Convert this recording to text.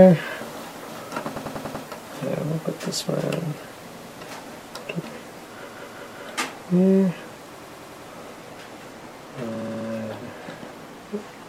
And we'll put this one there.